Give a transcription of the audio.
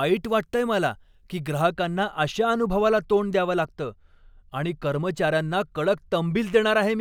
वाईट वाटतंय मला की ग्राहकांना अशा अनुभवाला तोंड द्यावं लागतं आणि कर्मचाऱ्यांना कडक तंबीच देणार आहे मी